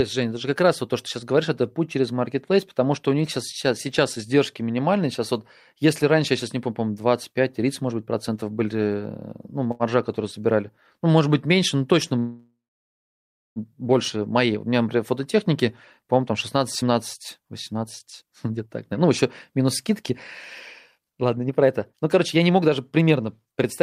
Женя, это же как раз вот то, что сейчас говоришь, это путь через маркетплейс, потому что у них сейчас, сейчас, сейчас издержки минимальные. Сейчас вот, если раньше, я сейчас не помню, 25-30, может быть, процентов были, э, ну, маржа, которую собирали. Ну, может быть, меньше, но точно больше моей. У меня, например, фототехники, по-моему, там 16, 17, 18, где-то так, наверное. Ну, еще минус скидки. Ладно, не про это. Ну, короче, я не мог даже примерно представить,